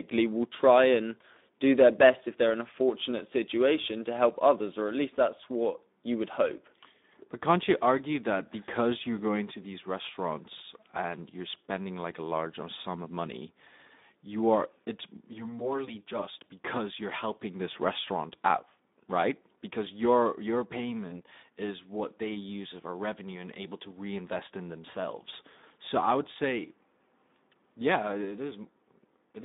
will try and do their best if they're in a fortunate situation to help others, or at least that's what you would hope. But can't you argue that because you're going to these restaurants and you're spending like a large sum of money, you are it's you're morally just because you're helping this restaurant out, right? Because your your payment is what they use as a revenue and able to reinvest in themselves. So I would say, yeah, it is, it